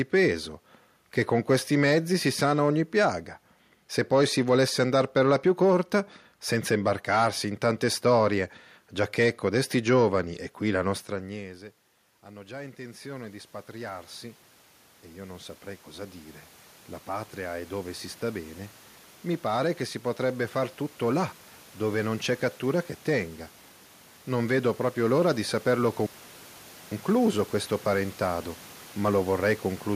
peso, che con questi mezzi si sana ogni piaga. Se poi si volesse andare per la più corta, senza imbarcarsi in tante storie, giacché ecco codesti giovani, e qui la nostra Agnese, hanno già intenzione di spatriarsi, e io non saprei cosa dire, la patria è dove si sta bene, mi pare che si potrebbe far tutto là, dove non c'è cattura che tenga. Non vedo proprio l'ora di saperlo concluso questo parentado, ma lo vorrei concluso